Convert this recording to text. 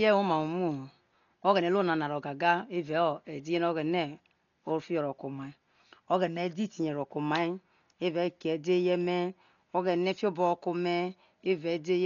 eye̱ owoma ho̱ umucho o̱ghene ru oñar onana ro gaga noo evao edi ho roko oghend oftho omai ko oghene oghene di tihe ergo oke ede ye me̱. Oghe̱ne̱ fiobo ho ro komuevas ede eye